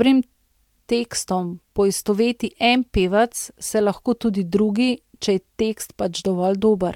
dobrim tekstom poistoveti en pevec, se lahko tudi drugi, če je tekst pač dovolj dober.